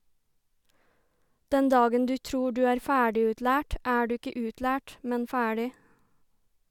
Den dagen du tror du er ferdigutlært er du ikke utlært , men ferdig.